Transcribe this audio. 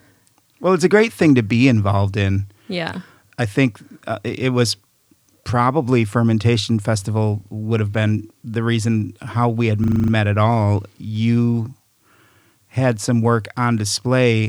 Well, it's a great thing to be involved in. Yeah. I think uh, it was probably fermentation festival would have been the reason how we had met at all you had some work on display